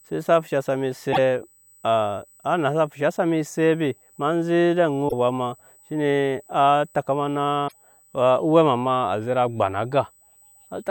se sa fusha sa ma esee a xnasa fusha sa ma eseɔ be ma zek ed'aŋa owɛma baba ma shine á tɛka ma na owɛma ma a zek ba gba na aga sa tɛka